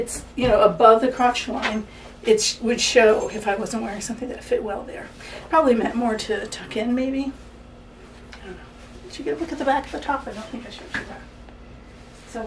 it's, you know, above the crotch line, it would show if I wasn't wearing something that fit well there. Probably meant more to tuck in, maybe. Did you get a look at the back of the top? I don't think I showed you that. So